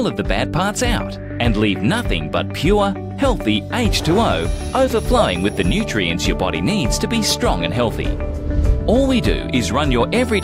of the bad parts out and leave nothing but pure, healthy H2O overflowing with the nutrients your body needs to be strong and healthy? All we do is run your everyday